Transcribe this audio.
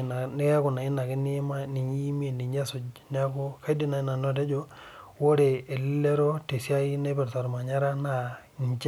na ninye esuji neaku kaidim nanu atejo ore elelero tesiaia naipirta ormanyara na